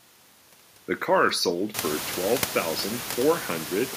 The car sold for twelve thousand four hundred